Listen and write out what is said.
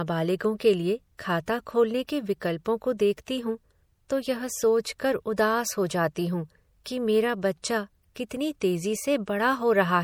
नाबालिगों के लिए खाता खोलने के विकल्पों को देखती हूँ तो यह सोचकर उदास हो जाती हूँ कि मेरा बच्चा कितनी तेजी से बड़ा हो रहा